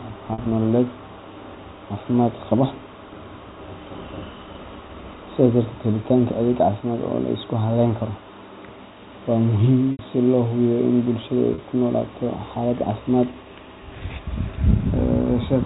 hab nololeed caafimaad qaba. Sidaas darteed, helitaanka adeeg caafimaad oo la isku halleyn karo waa muhiim si loo hubiyo in bulshada ay ku noolaato xaalad caafimaad